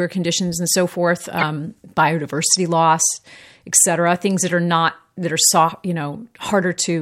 conditions and so forth um, biodiversity loss etc things that are not that are soft you know harder to